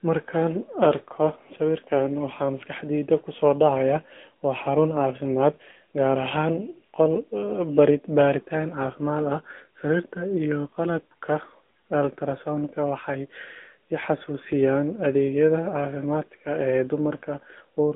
Markaan arko sawirkan, waxa maskaxdayda ku soo dhacaya waa xarun caafimaad, gaar ahaan qol baaritaan caafimaad ah. Sariirta iyo qalabka ultrasound-ka waxay i xasuusinayaan adeegyada caafimaadka ee dumarka uurka